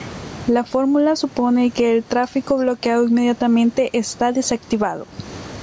La fórmula supone que el tráfico bloqueado inmediatamente está desactivado.